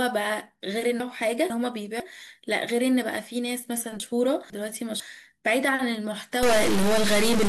بقى غير ان هما بيبيعوا حاجة لا غير ان بقى في ناس مثلا دلوقتي مشهورة بعيدا عن المحتوى اللي هو الغريب اللي